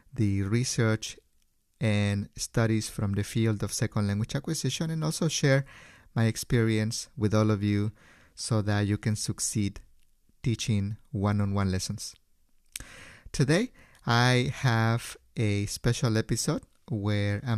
the research and studies from the field of second language acquisition and also share my experience with all of you so that you can succeed teaching one on one lessons. Today, I have a special episode where I'm